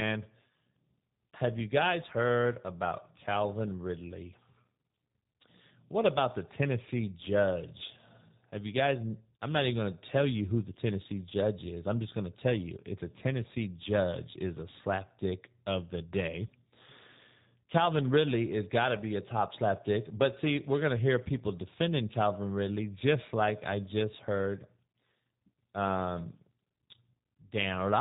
man. Have you guys heard about Calvin Ridley? What about the Tennessee judge? Have you guys? I'm not even going to tell you who the Tennessee judge is. I'm just going to tell you it's a Tennessee judge is a slapdick of the day. Calvin Ridley has got to be a top slapdick. But see, we're going to hear people defending Calvin Ridley, just like I just heard um, Dan